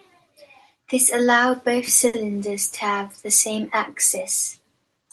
This allowed both cylinders to have the same axis.